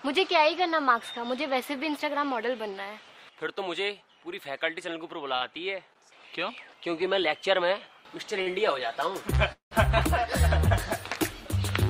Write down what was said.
मुझे क्या ही करना मार्क्स का मुझे वैसे भी इंस्टाग्राम मॉडल बनना है फिर तो मुझे पूरी फैकल्टी चैनल के ऊपर बुलाती है क्यों क्योंकि मैं लेक्चर में मिस्टर इंडिया हो जाता हूँ